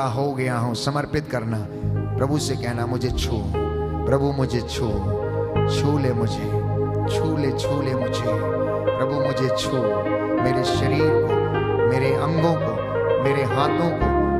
हो गया हूँ समर्पित करना प्रभु से कहना मुझे छू प्रभु मुझे छू छू ले मुझे छू ले छू ले मुझे प्रभु मुझे छू मेरे शरीर को मेरे अंगों को मेरे हाथों को